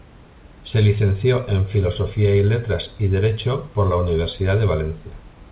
Se licenció en Filosofía y Letras y Derecho por la Universidad de Valencia.